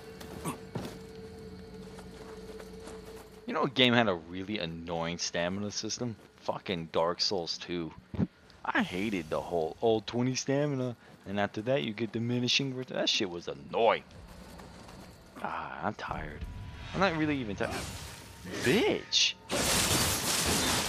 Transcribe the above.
You know a game had a really annoying stamina system? Fucking Dark Souls 2. I hated the whole old 20 stamina, and after that you get diminishing return. That shit was annoying. Ah, I'm tired. I'm not really even tired. Bitch!